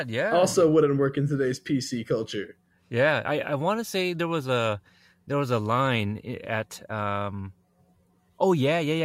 Yeah. Also, wouldn't work in today's PC culture. Yeah, I, I want to say there was a there was a line at um, oh yeah yeah